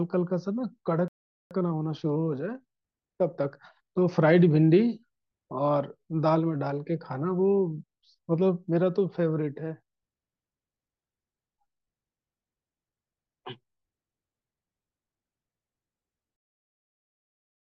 हल्का हल्का सा ना कड़क ना होना शुरू हो जाए तब तक तो फ्राइड भिंडी और दाल में डाल के खाना वो मतलब मेरा तो फेवरेट है